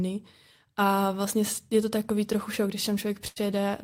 A vlastně je to takový trochu šok, když tam člověk přijede.